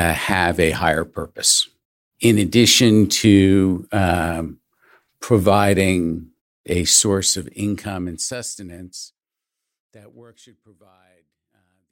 have a higher purpose. In addition to um, providing a source of income and sustenance, that work should provide uh,